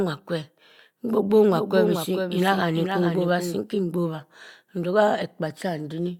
nnwah kwe. Mgbo gbob nwa kwe bishit yina ham nii kwi mgbobha asii. Nki mgbogha. ntogha ekpa cham